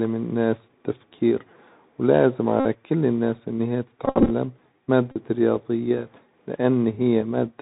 الناس التفكير، ولازم على كل الناس إنها تتعلم مادة الرياظيات، لأنها مادة